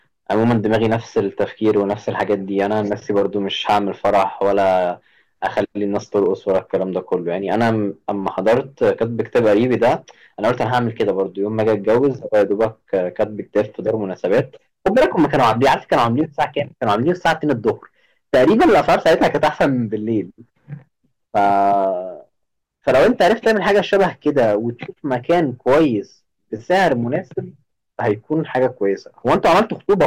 عموما دماغي نفس التفكير ونفس الحاجات دي أنا عن نفسي برضو مش هعمل فرح ولا أخلي الناس ترقص ولا الكلام ده كله يعني أنا م- أما حضرت كاتب كتاب قريبي ده أنا قلت أنا هعمل كده برضو يوم ما أجي أتجوز هو يا دوبك كاتب كتاب في دار مناسبات خد بالك هما كانوا عاملين عارف كانوا عاملين الساعة كام؟ كانوا عاملين الساعة 2 الظهر تقريبا الأسعار ساعتها كانت أحسن من بالليل ف فلو انت عرفت تعمل حاجة شبه كده وتشوف مكان كويس بسعر مناسب هيكون حاجة كويسة هو انتوا عملتوا خطوبة